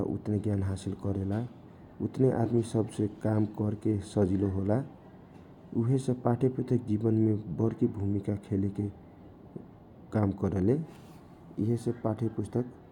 उतना ज्ञान हासिल होवेला उतनो काम करेला सजिलो होवेला उहेसे पाठय पुस्तक जिवन मे मुख्य भुमिका खेलेला